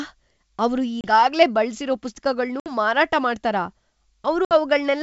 ಅವ್ರು ಈಗಾಗ್ಲೇ ಬಳ್ಸಿರೋ ಪುಸ್ತಕಗಳ್ನೂ ಮಾರಾಟ ಮಾಡ್ತಾರಾ? ಅವ್ರು ಅವ್ಗಳ್ನೆಲ್ಲ